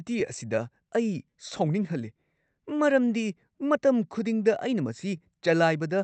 ꯑꯁꯤꯗ ꯑꯩ ꯁꯥꯎꯅꯤꯡꯍꯜꯂꯤ ꯃꯔꯝꯗꯤ ꯃꯇꯝ ꯈꯨꯗꯤꯡꯗ ꯑꯩꯅ ꯃꯁꯤ ꯆꯂꯥꯏꯕꯗ